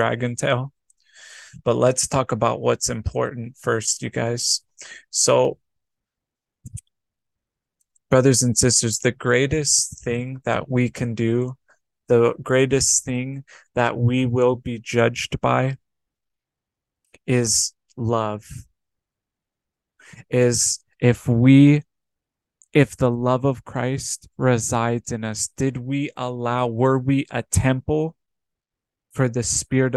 dragon tail but let's talk about what's important first, you guys. So, brothers and sisters, the greatest thing that we can do, the greatest thing that we will be judged by is love. Is if we if the love of Christ resides in us? Did we allow, were we a temple for the Spirit